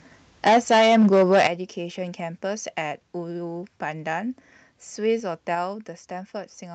S I M Global Education Campus At Ulu Pandan Swissotel The Stamford